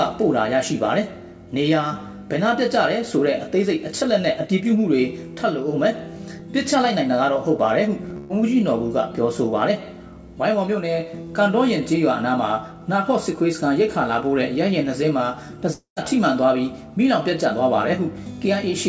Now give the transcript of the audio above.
ပို့လာရရှိပါတယ်။နေရာဘယ်နာပြတ်ကြတယ်ဆိုတဲ့အသေးစိတ်အချက်လက်နဲ့အတည်ပြုမှုတွေထပ်လို့အောင်မယ်။ပစ်ချလိုက်နိုင်တာကတော့ဟုတ်ပါတယ်ဟုဗိုလ်မှူးကြီးနော်ဘူးကပြောဆိုပါတယ်။ဝိုင်းဝမ်မြို့နယ်ကန်တော့ရင်ကျေးရွာအနားမှာနာဖော့စစ်ခွေးစခန်းရိတ်ခါလာပို့တဲ့ရရင်နှစင်းမှာတစ်ထိမှန်သွားပြီးမိလောင်ပြတ်ကျသွားပါတယ်ဟု KIA ရှီ